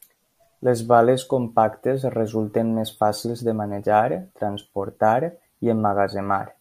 Les bales compactes resulten més fàcils de manejar, transportar i emmagatzemar.